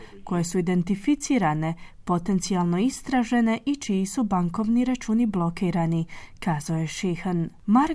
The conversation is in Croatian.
koje su identificirane, potencijalno istražene i čiji su bankovni računi blokirani, kazao je Šihan. Mark